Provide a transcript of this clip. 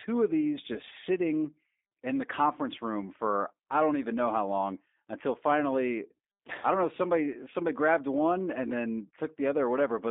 two of these just sitting in the conference room for I don't even know how long until finally I don't know if somebody somebody grabbed one and then took the other or whatever, but